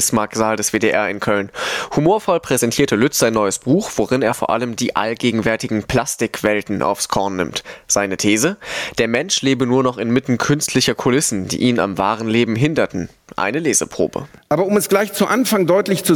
Bismarck-Saal des WDR in Köln. Humorvoll präsentierte Lütz sein neues Buch, worin er vor allem die allgegenwärtigen Plastikwelten aufs Korn nimmt. Seine These? Der Mensch lebe nur noch inmitten künstlicher Kulissen, die ihn am wahren Leben hinderten. Eine Leseprobe. Aber um es gleich zu Anfang deutlich zu